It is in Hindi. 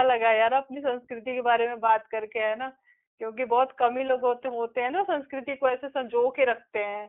लगा यार अपनी संस्कृति के बारे में बात करके है ना क्योंकि बहुत कम ही लोग होते होते हैं ना संस्कृति को ऐसे संजो के रखते हैं